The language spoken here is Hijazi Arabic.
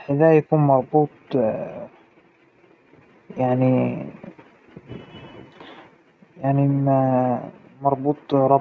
عقدة صغيرة بالرباط تبعوا، بحيث إنه يكون مناسب على